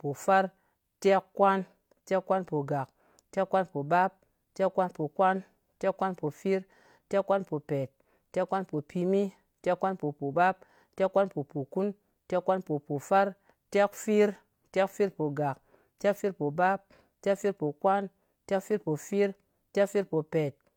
tekbapokwan, tekkwanpògàk, tekkwanpobap, tekkwanpokwan, tekkwanpofir, tekkwanpopèt, tekkwanpopimi, tekkwanpopòbap, tekkwanpopkun, tekkwanpopòfar, tekfir. Tekfirpogàk, tekfirpobap, tekfirpokwan, tekfirpopet,